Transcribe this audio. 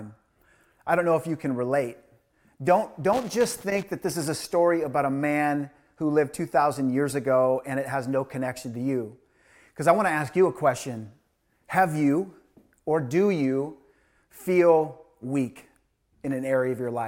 I don't know if you can relate. Don't, don't just think that this is a story about a man who lived 2,000 years ago and it has no connection to you. Because I want to ask you a question Have you or do you feel weak in an area of your life?